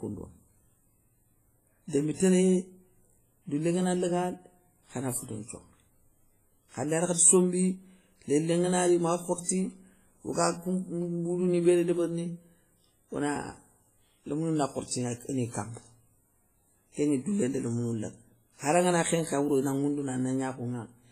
koundouwa; démbi téré, doulé ngana laga, khana fouto nthioro, khanda yarkhata sombi lélé ngana ri mague khorti oga koun mbourouni béni débérini, lémounou na khorti ina inak ini kambou, kégni doulé nda lémounou laga, khara ngana khénkhéya wouro ina ŋwoundouna ana gnakho nŋwankhi,